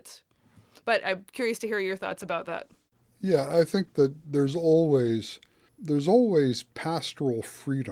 it. But I'm curious to hear your thoughts about that. Yeah, I think that there's always there's always pastoral freedom